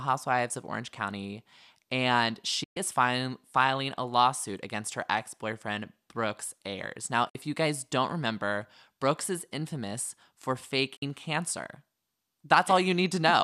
Housewives of Orange County. And she is filing, filing a lawsuit against her ex boyfriend, Brooks Ayers. Now, if you guys don't remember, Brooks is infamous for faking cancer. That's all you need to know.